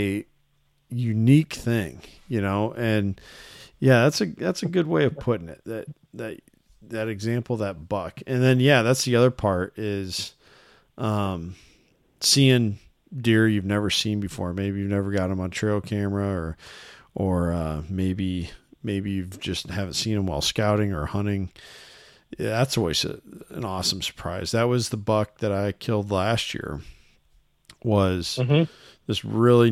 a unique thing, you know, and yeah, that's a that's a good way of putting it. That that that example, that buck. And then yeah, that's the other part is um seeing deer you've never seen before. Maybe you've never got them on trail camera or or uh maybe maybe you've just haven't seen them while scouting or hunting yeah, that's always a, an awesome surprise. That was the buck that I killed last year. Was mm-hmm. this really